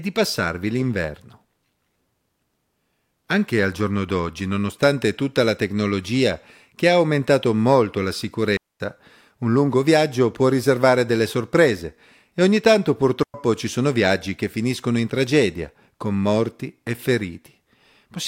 di passarvi l'inverno. Anche al giorno d'oggi, nonostante tutta la tecnologia che ha aumentato molto la sicurezza, un lungo viaggio può riservare delle sorprese e ogni tanto purtroppo ci sono viaggi che finiscono in tragedia, con morti e feriti.